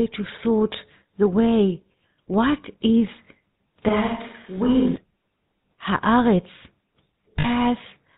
to sort the way. What is that will? Haaretz, pass,